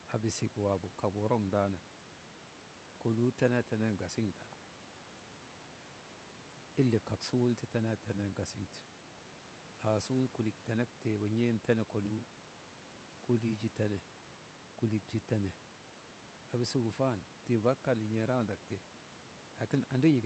abasik waagu kak woroŋdaa nu koluu tenee teneenu gasiŋtaa, ile kak suŋun ti tenenen gasiŋte, aa suŋun kulik tenek tiigu n̰em tene koluu, kulik ju tene, abasigu fan tii bak kaa nin̰eerandak ti, lakin andran̰ik